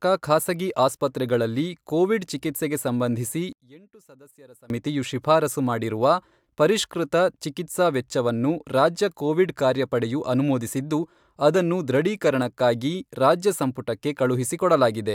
ಖಾಸಗಿ ಆಸ್ಪತ್ರೆಗಳಲ್ಲಿ ಕೋವಿಡ್ ಚಿಕಿತ್ಸೆಗೆ ಸಂಬಂಧಿಸಿ ಎಂಟು ಸದಸ್ಯರ ಸಮಿತಿಯು ಶಿಫಾರಸು ಮಾಡಿರುವ ಪರಿಷ್ಕೃತ ಚಿಕಿತ್ಸಾ ವೆಚ್ಚವನ್ನು ರಾಜ್ಯ ಕೋವಿಡ್ ಕಾರ್ಯ ಪಡೆಯು ಅನುಮೋದಿಸಿದ್ದು, ಅದನ್ನು ದೃಢೀಕರಣಕ್ಕಾಗಿ ರಾಜ್ಯ ಸಂಪುಟಕ್ಕೆ ಕಳುಹಿಸಿಕೊಡಲಾಗಿದೆ.